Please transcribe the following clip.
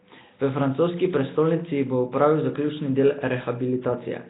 V francoski prestolnici bo opravil zaključni del rehabilitacije.